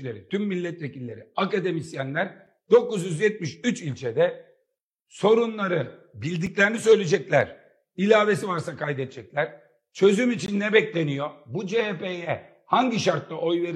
tüm milletvekilleri, akademisyenler 973 ilçede sorunları bildiklerini söyleyecekler. İlavesi varsa kaydedecekler. Çözüm için ne bekleniyor? Bu CHP'ye hangi şartta oy